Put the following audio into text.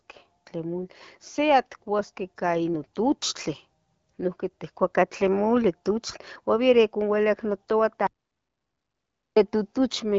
tlen muli, sea itcuasqueh ica inon tuchtleh nohqui tehcoca tlen muli tuchtli o aver oconcualicac notoutah tutuchmeh